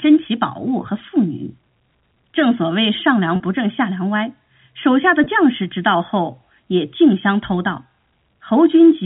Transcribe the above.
珍奇宝物和妇女。正所谓上梁不正下梁歪，手下的将士知道后也竞相偷盗。侯君